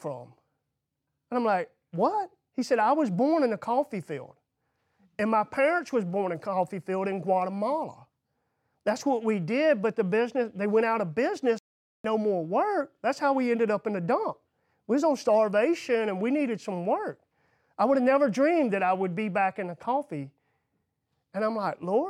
from. And I'm like, What? He said, I was born in a coffee field. And my parents was born in a coffee field in Guatemala. That's what we did, but the business, they went out of business no more work. That's how we ended up in the dump. We was on starvation and we needed some work. I would have never dreamed that I would be back in a coffee. And I'm like, Lord,